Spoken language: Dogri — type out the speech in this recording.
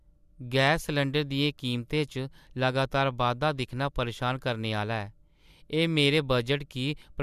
गैस सलैंडरै दियें कीमतें च लगातार बाद्धा दिक्खना परेशान करने आह्‍‌ला ऐ। एह् मेरे बजटै गी